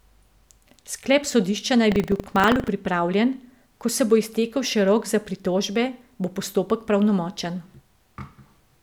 Sklep sodišča naj bi bil kmalu pripravljen, ko se bo iztekel še rok za pritožbe, bo postopek pravnomočen.